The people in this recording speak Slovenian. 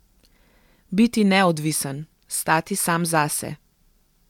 Biti neodvisen, stati sam zase.